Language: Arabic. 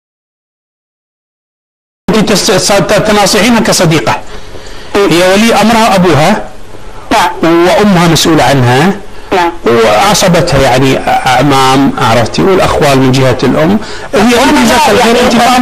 يعني انت تناصحينها كصديقه هي ولي امرها ابوها نعم وامها مسؤوله عنها نعم وعصبتها يعني امام عرفتي والاخوال من جهه الام هي ام ذات الغير يعني انت